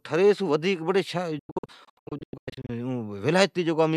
ٹھرین سو بڑی امین کیئون چھون ولایتی